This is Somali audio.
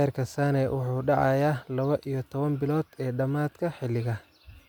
Xeerka Sane wuxuu dhacayaa lawa iyo tawan bilood ee dhammaadka xilliga.